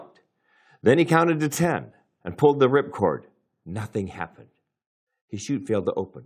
Then he counted to 10 and pulled the ripcord. Nothing happened. His chute failed to open.